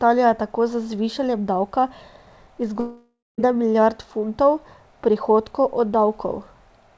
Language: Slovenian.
Britanija je tako z zvišanjem davka izgubila sedem milijard funtov prihodkov od davkov.